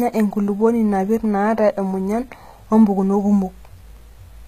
enkulupuoni napirr naata munyan oo mpukunot kumok.